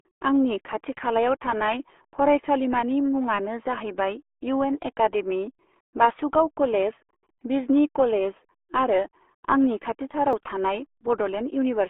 आंनि खाथि खालायाव थानाय फरायसालिमानि मुङानो जाहैबाय U N academy, Basugaon college, Bijni college आरो आंनि खाथिथाराव थानाय बड'लेण्ड